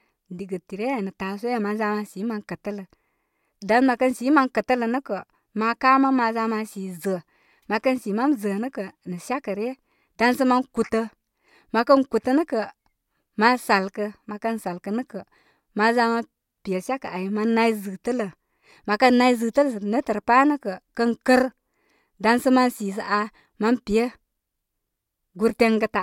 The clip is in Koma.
diga tir nə tasuwani maza ma sii man kətələ dan mə kə sii man kətələ nə' kə, ma ka mam ma za man si zāā mə kən si mam zə'ə' nə' kə' nə' syakə' ryə dan sən ma kudə' mə kə kutə nə' kə' ma salkə mə kə salkə nə' kə', mən za ma pe shyakə ai mə nay zɨtələ məkən nay, zɨtələ sə netə rə pa' nə' kə' kən kər, dan sə ma si sə aa, mə pe gur teygətə